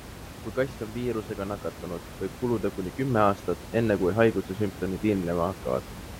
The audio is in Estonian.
Kui kass on viirusega nakatunud, võib kuluda kuni kümme aastat, enne kui haiguse sümptomid ilmnema hakkavad.